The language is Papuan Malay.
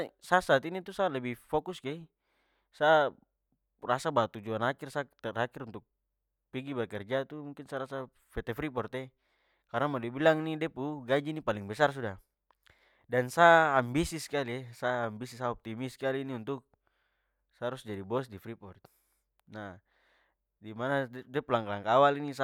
sa- saat ini tu sa lebih fokus ke, sa rasa bahwa tujuan akhir sa terakhir untuk pigi bekerja tu, sa rasa mungkin pt. Freeport e, karna mo dibilang nih de pu gaji nih paling besar sudah. Dan sa ambisi skali, sa ambisi, sa optimis skali untuk sa harus jadi bos di freeport. Nah dimana, de pu langkah-langkah awal ini sa